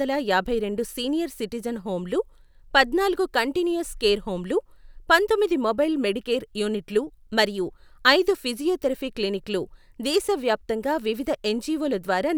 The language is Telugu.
వందల యాభై రెండు సీనియర్ సిటిజన్ హోమ్లు, పద్నాలుగు కంటిన్యూయస్ కేర్ హోమ్లు, పంతొమ్మిది మొబైల్ మెడికేర్ యూనిట్లు మరియు ఐదు ఫిజియోథెరపీ క్లినిక్లు దేశవ్యాప్తంగా వివిధ ఎన్జిఓల ద్వారా